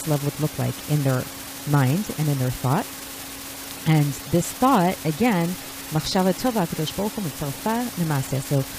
love would look like in their mind and in their thought and this thought, again, machshava tova kadosh So,